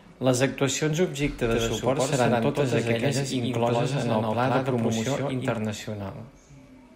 Les actuacions objecte de suport seran totes aquelles incloses en el Pla de Promoció Internacional.